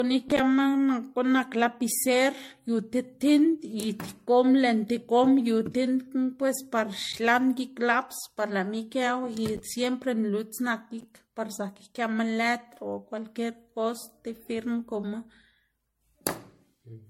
guꞌn ikëma, nak guꞌn nak lapiser yu ti tind y ti gom, lën ti gom yu tind knu pues par xlan gik par lëꞌma ikëꞌwu y siempre nluts nak gik par zak ikëꞌma lëtr o kwalkier kos, ti firm kuma.